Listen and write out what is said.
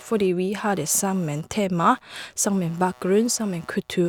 Fordi vi har det samme tema, samme bakgrunn, samme kultur.